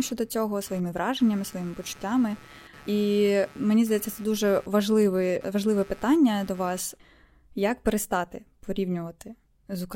щодо цього, своїми враженнями, своїми почуттями. І мені здається, це дуже важливе, важливе питання до вас: як перестати порівнювати. З